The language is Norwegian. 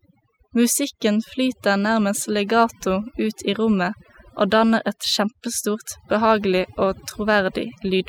Musikken flyter nærmest legato ut i rommet og danner et kjempestort, behagelig og troverdig